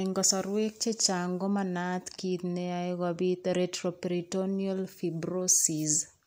Eng' kasarwek chechang ko manaat kiit neyoe kobit retroperitoneal fibrosis?